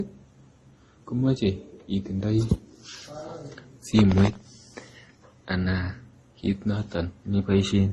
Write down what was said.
komoche itindoi simoit anan kit noton neboisien